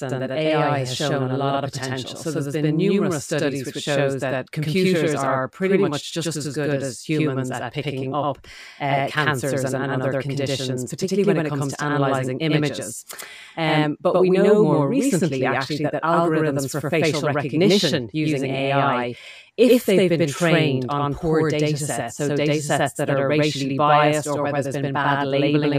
that AI has shown a lot of potential. So there's been numerous studies which shows that computers are pretty much just as good as humans at picking up uh, cancers and, and other conditions, particularly when it comes to analyzing images. Um, but we know more recently, actually, that algorithms for facial recognition using AI if they've been trained on poor data sets, so data sets that are racially biased or where there's been bad labeling